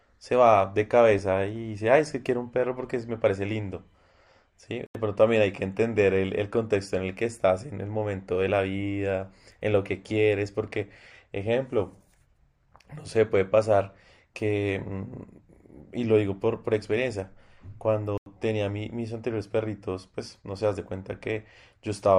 se va de cabeza y dice, ay, es que quiero un perro porque me parece lindo. Sí, de pronto también hay que entender el, el contexto en el que estás, en el momento de la vida, en lo que quieres, porque, ejemplo, no sé, puede pasar que, mm, y lo digo por, por experiencia, cuando tenía mi- mis anteriores perritos, pues, no sé, haz de cuenta que yo